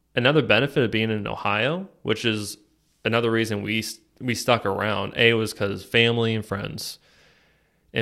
another benefit of being in Ohio, which is another reason we we stuck around. A was because family and friends,